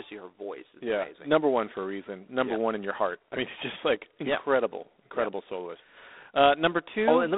obviously her voice is yeah. amazing. Number one for a reason. Number yeah. one in your heart. I mean, it's just like incredible, incredible soloist. Uh, number two. Oh, and let